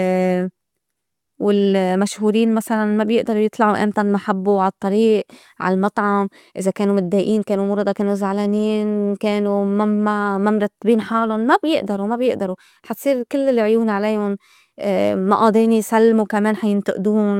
والمشهورين مسلاً ما بيئدرو يطلعو إمتان ما حبوا عالطّريق عال مطعم إذا كانوا متضايقين، كانوا مرضى، كانوا زعلانين، كانوا ما- ما مرتبين حالُن ما- بيئدرو- ما بيئدرو حا تصير كل العيون عليُن ما قادرين يسلموا كمان حا ينتقدون،